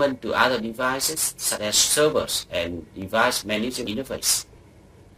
to other devices such as servers and device management interface.